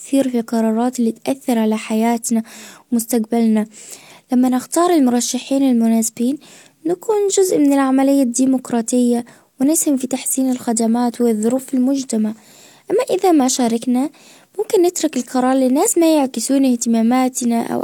في القرارات اللي تأثر على حياتنا ومستجبلنا. لما نختار المرشحين المناسبين نكون جزء من العملية الديموقراطية. ونسهم في تحسين الخدمات والظروف المجتمع أما اذا ما شاركنا ممكن نترك القرار لناس ما يعكسون اهتماماتنا او